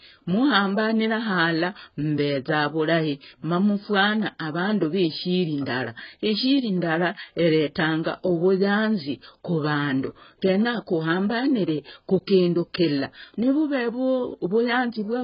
muhambaniira hala mmbeze vurahi mamfwana avandu vishiri ndara ishiri ndara evetanga uvuyanzi kuvandu genya kuhambaniri kukindu kila nuvav vuyanzi